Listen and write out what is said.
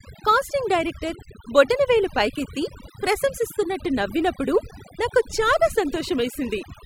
Casting director బొటనవేలు పైకెత్తి ప్రశంసిస్తున్నట్టు నవ్వినప్పుడు నాకు చాలా సంతోషమేసింది.